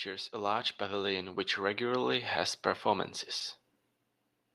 features a large pavilion which regularly has performances.